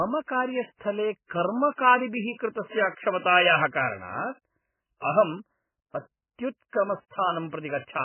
मम कार्यस्थले कर्मकारिभिः कृतस्य अक्षमतायाः कारणात् अहं अत्युत्क्रमस्थानं प्रति गच्छामि।